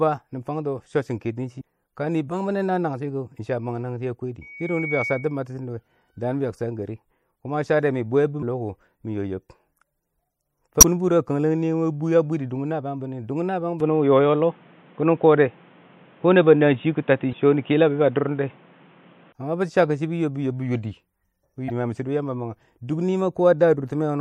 Yamba nɪ fangtɔ ka nɪ bangmɪnɛ ɪng na nangshɪ kɔ, ɪng shɪ a mang nang shɪ a kwɛdɪ, daan bɪ yakshang karɪ kuma shadɛ mɪ bwɛ a bɪm lɔ kɔ mɪ yɔb yɔb. Fan kʊn bʊ wʊnɪ a kang lɛ ngɪn nɪyɛ a bwɪ dɪ tɛshɔ, a bwɪ dɪ dʊngʊm nabɪyang wʊnɪ, dʊngʊn nabɪyang wʊnɪ yɔ yɔ lɔ. Kɪnɪ kɔ dɛ, kɔ ba naan shɪn yɪ kʊ, tab tɪn shɔ nɪ kɪlan be ba dʊrɪndɛ, amma bɪ shakɔ shɪ yɔb, bi yɔb, bɪ yɔddɪ, na yɪmɪn shɪdɔ yamba a mang a? Dʊk nɪ ma kɔ ba bɪb a dʊrtɪmɛ wʊnɪ